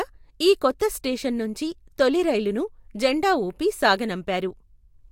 ఈ కొత్త స్టేషన్ నుంచి తొలి రైలును జెండా ఊపి సాగనంపారు.